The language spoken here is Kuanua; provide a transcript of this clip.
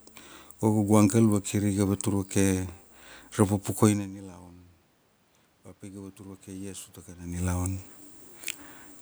go kaugu angkel vakiriga vaturvake ra pupukuai na nilaun. Ba paiga vatur vake iesu takana nilaun.